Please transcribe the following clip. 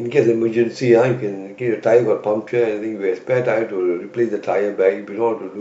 in case emergency ah you can in case your tyre got puncture anything you have spare tyre to replace the tyre back if you know how to